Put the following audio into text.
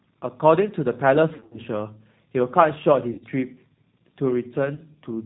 according to the palace official he will cut short his trip to return to